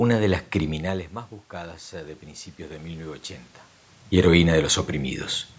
una de las criminales más buscadas de principios de 1980 y heroína de los oprimidos.